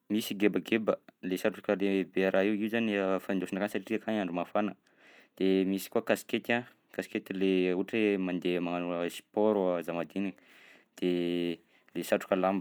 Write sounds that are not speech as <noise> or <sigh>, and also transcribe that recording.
misy gebageba, le satroka le be raha io, io zany <hesitation> fandôsina akagny satria akagny andro mafana; de misy koa kasikety a, kasikety le ohatra hoe mandeha mangnano <hesitation> sport zàmadinika, de de satroka lamba